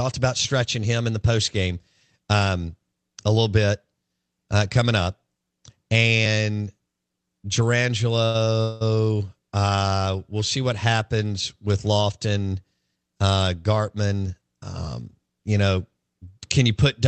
talked about stretching him in the post game um, a little bit uh, coming up and Jurrangelo. Uh, we'll see what happens with Lofton, uh, Gartman. Um, you know, can you put